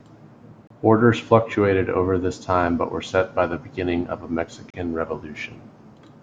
Borders fluctuated over this time but were set by the beginning of Mexican Revolution.